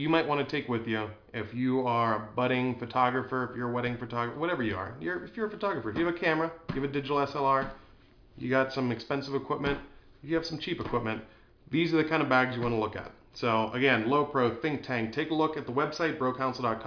you might want to take with you if you are a budding photographer, if you're a wedding photographer, whatever you are. You're, if you're a photographer, if you have a camera, you have a digital SLR, you got some expensive equipment, you have some cheap equipment, these are the kind of bags you want to look at. So again, LowePro Think Tank. Take a look at the website, brocouncil.com.